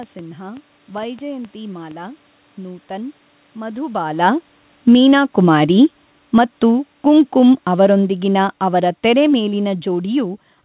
ಸಿನ್ಹಾ, ವೈಜಯಂತಿಮಾಲಾ, ನೂತನ್, ಮಧುಬಾಲಾ, ಮೀನಾ ಕುಮಾರಿ ಮತ್ತು ಕುಂಕುಮ್ ಅವರೊಂದಿಗಿನ ಅವರ ತೆರೆಮೇಲಿನ ಜೋಡಿಯು ಅವರ